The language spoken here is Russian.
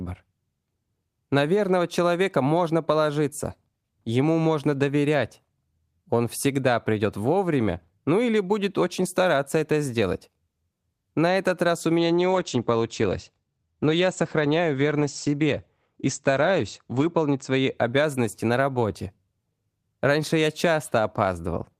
выбор. На верного человека можно положиться. Ему можно доверять. Он всегда придет вовремя, ну или будет очень стараться это сделать. На этот раз у меня не очень получилось, но я сохраняю верность себе и стараюсь выполнить свои обязанности на работе. Раньше я часто опаздывал,